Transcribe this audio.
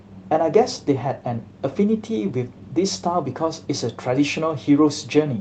and I guess they had an affinity with this style because it's a traditional hero's journey